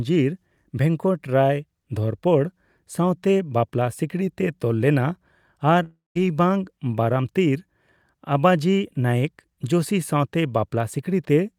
ᱵᱷᱮᱝᱠᱚᱴᱨᱟᱣ ᱜᱷᱳᱨᱯᱚᱲ ᱥᱟᱸᱣᱛᱮ ᱵᱟᱯᱞᱟ ᱥᱤᱠᱲᱤ ᱛᱮ ᱛᱚᱞ ᱞᱮᱱᱟ ᱟᱨ ᱵᱷᱤᱣᱵᱟᱝ ᱵᱟᱨᱟᱢᱛᱤᱨ ᱟᱵᱟᱡᱤ ᱱᱟᱭᱮᱠ ᱡᱳᱥᱤ ᱥᱟᱸᱣᱛᱮ ᱵᱟᱯᱞᱟ ᱥᱤᱠᱲᱤᱛᱮ